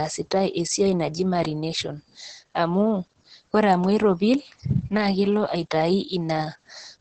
nooshi kata easitai marination amu ore amu eropil naa kelo aitayu Ina